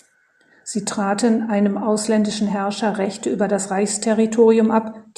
Sie traten einem ausländischen Herrscher Rechte über das Reichsterritorium ab,